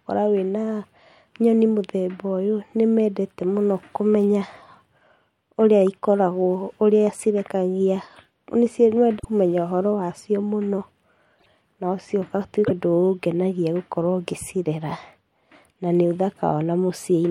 wĩna nyoni mũthemba ũyũ, nĩmendete mũno kũmenya ũrĩa ikoragwo, ĩrĩa cirekagia. Nimendaga kũmenya ũhoro wacio mũno nocio ũgatuĩka nĩũndũ ũngenagia gũkorwo ngĩcirera, na nĩũthaka ona mũci-inĩ.